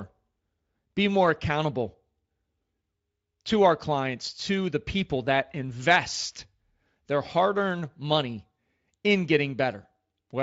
be more accountable to our clients, to the people that invest their hard earned money in getting better